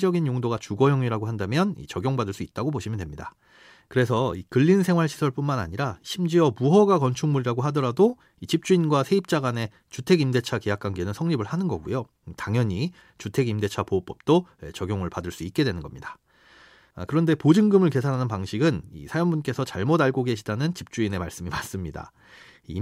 용도가 주거용이라고 한다면 적용받을 수 있다고 보시면 됩니다. 그래서 이 근린 생활 시설뿐만 아니라 심지어 무허가 건축물이라고 하더라도 이 집주인과 세입자 간의 주택 임대차 계약 관계는 성립을 하는 거고요. 음, 당연히 주택 임대차 보호법도 예, 적용을 받을 수 있게 되는 겁니다. 아, 그런데 보증금을 계산하는 방식은 이 사연분께서 잘못 알고 계시다는 집주인의 말씀이 맞습니다.